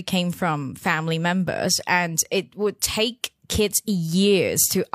came from family members, and it would take kids years to